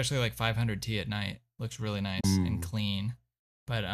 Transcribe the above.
especially like 500T at night. Looks really nice mm. and clean, but